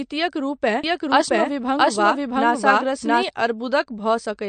द्वितीयक रूपेँ अश्म विभङ्ग वा नासाग्रसनी अर्बुदक भऽ सकैत